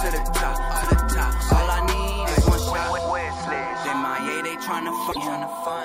to the top, to the top. All I need is one shot. Then my yeah, they tryna find him.